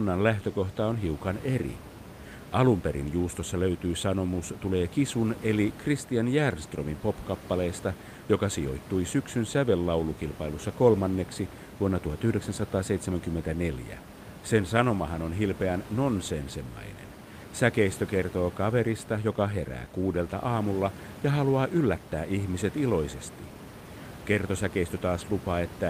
lähtökohta on hiukan eri. Alunperin juustossa löytyy sanomus tulee kisun eli Christian Järnstromin popkappaleesta, joka sijoittui syksyn sävellaulukilpailussa kolmanneksi vuonna 1974. Sen sanomahan on hilpeän nonsensemainen. Säkeistö kertoo kaverista, joka herää kuudelta aamulla ja haluaa yllättää ihmiset iloisesti – Kertosäkeistö taas lupaa, että